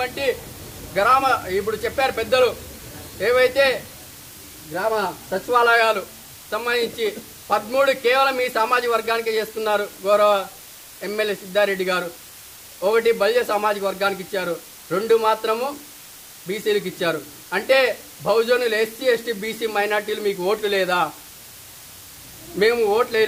గ్రామ ఇప్పుడు చెప్పారు పెద్దలు ఏవైతే గ్రామ సచివాలయాలు సంబంధించి పదమూడు కేవలం ఈ సామాజిక వర్గానికి చేసుకున్నారు గౌరవ ఎమ్మెల్యే సిద్ధారెడ్డి గారు ఒకటి బలిజ సామాజిక వర్గానికి ఇచ్చారు రెండు మాత్రము బీసీలకు ఇచ్చారు అంటే బహుజనులు ఎస్సీ ఎస్టీ బీసీ మైనార్టీలు మీకు ఓట్లు లేదా మేము ఓట్లు